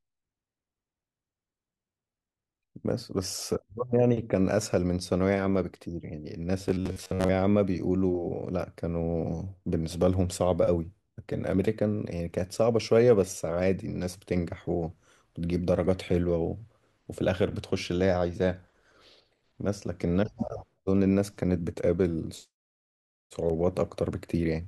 بس بس يعني كان أسهل من ثانوية عامة بكتير يعني الناس اللي في ثانوية عامة بيقولوا لأ كانوا بالنسبة لهم صعب قوي لكن أمريكان يعني كانت صعبة شوية بس عادي الناس بتنجح و- وتجيب درجات حلوة و... وفي الآخر بتخش اللي هي عايزاه بس لكن أنا أظن الناس كانت بتقابل صعوبات أكتر بكتير يعني